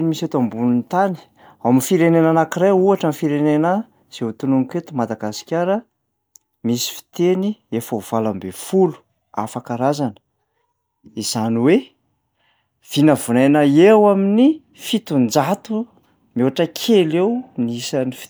misy eto ambonin'ny tany, ao amin'ny firenena anankiray ohatra ny firenena izay ho tononoko eto Madagasikara, misy fiteny efa ho valo amby folo hafa karazana. Izany hoe vinavinaina eo amin'ny fitonjato mihoatra kely eo ny isan'ny